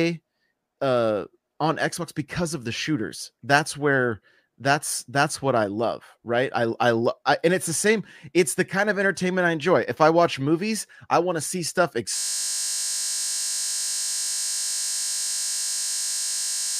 uh on Xbox because of the shooters. That's where that's that's what I love, right? I I, lo- I and it's the same. It's the kind of entertainment I enjoy. If I watch movies, I want to see stuff exploding. right?